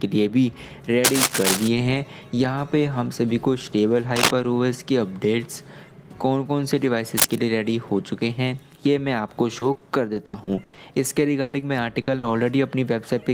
के लिए भी रेडी कर दिए हैं यहाँ पे हम सभी को स्टेबल हाइपर ओएस की अपडेट्स कौन कौन से डिवाइसेस के लिए रेडी हो चुके हैं ये मैं आपको शो कर देता हूँ इसके रिगार्डिंग मैं आर्टिकल ऑलरेडी अपनी वेबसाइट पे